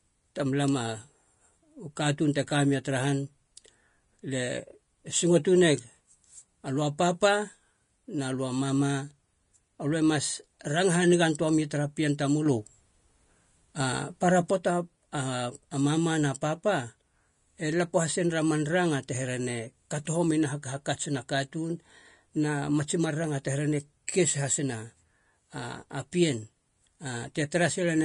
tamlam a- u katuun te ka mia tara han, alia e singo tu neg, alu a papa na lu a mama alue mas ranga hanigan toa mia tara pien tamölö. A para poata a mama na papa e lapo has ner a man ranga te here ne kato homiena hakhakatsina a katuun na matsi ranga te kus hasena a- a pien a te tara sila